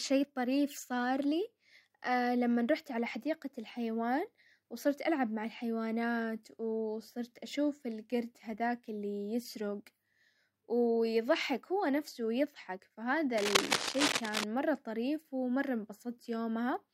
شي طريف صار لي لمن رحت على حديقة الحيوان، وصرت العب مع الحيوانات، وصرت اشوف القرد هذاك اللي يسرق ويظحك، هو نفسه يظحك، فهذا الشي كان مرة طريف، ومرة انبسطت يومها،